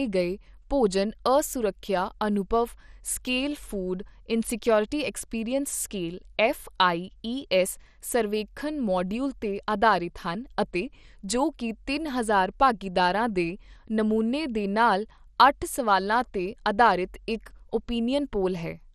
ਗਏ ਭੋਜਨ ਅਸੁਰੱਖਿਆ ਅਨੁਭਵ scale food insecurity experience scale FIES ਸਰਵੇਖਣ ਮੋਡੀਊਲ ਤੇ ਅਧਾਰਿਤ ਹਨ ਅਤੇ ਜੋ ਕੀ ਤਿੰਨ ਹਜ਼ਾਰ ਭਾਗੀਦਾਰਾਂ ਦੇ ਨਮੂਨੇ ਦੇ ਨਾਲ ਅੱਠ ਸਵਾਲਾਂ ਤੇ ਅਧਾਰਿਤ ਇੱਕ ਓਪੀਨੀਅਨ ਪੋਲ ਹੈ।